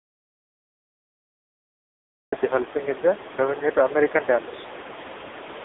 with helping to rejuvenate American dance.